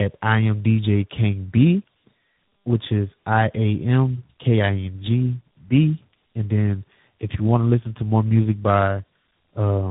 at I am DJ King B which is I A M K I N G B. And then if you want to listen to more music by um,